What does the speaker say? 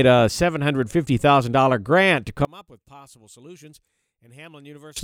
a $750,000 grant to come up with possible solutions, and Hamline University